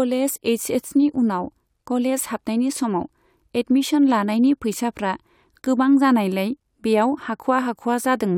College एइस एसनि उनाव कलेज हाबनायनि समाव एडमिशन लानायनि फैसाफ्रा गोबां जानायलाय बेयाव हाखवा हाखवा जादोंमोन।